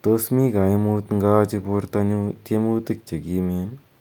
Tos mii kaimuut ngaachi bortanyu tyemutik chegimeen.